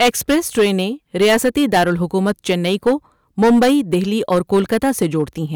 Express ٹرینیں ریاستی دارالحکومت چنئی کو ممبئی، دہلی اور کولکتہ سے جوڑتی ہیں۔